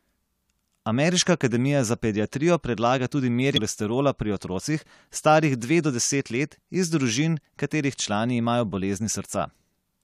Ameriška akademija za pediatrijo predlaga tudi merjenje holesterola pri otrocih, starih dve do deset let, iz družin, katerih člani imajo bolezni srca.